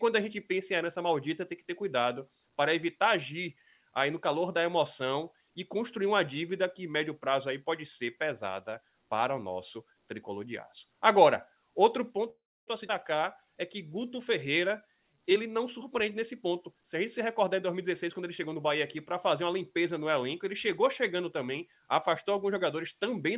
quando a gente pensa em herança maldita, tem que ter cuidado para evitar agir aí no calor da emoção e construir uma dívida que, em médio prazo, aí pode ser pesada para o nosso tricolor de aço. Agora, outro ponto a se destacar é que Guto Ferreira ele não surpreende nesse ponto. Se a gente se recordar em 2016, quando ele chegou no Bahia aqui para fazer uma limpeza no elenco, ele chegou chegando também, afastou alguns jogadores também